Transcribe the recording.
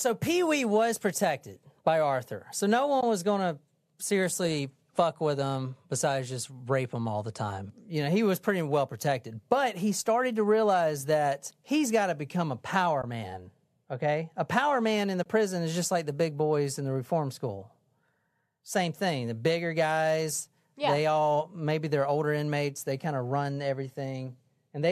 so Pee Wee was protected by Arthur. So no one was going to seriously fuck with him besides just rape him all the time. You know, he was pretty well protected. But he started to realize that he's got to become a power man. Okay? A power man in the prison is just like the big boys in the reform school. Same thing. The bigger guys, yeah. They all maybe they're older inmates. They kind of run everything, and